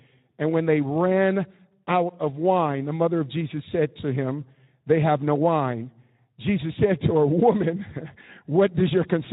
and when they ran out of wine, the mother of Jesus said to him, They have no wine. Jesus said to her, Woman, what does your concern